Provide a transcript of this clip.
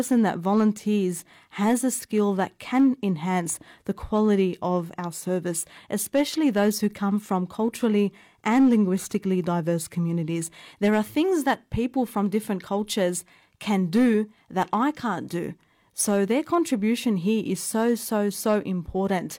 person that volunteers has a skill that can enhance the quality of our service, especially those who come from culturally and linguistically diverse communities. There are things that people from different cultures can do that I can't do. So their contribution here is so, so, so important.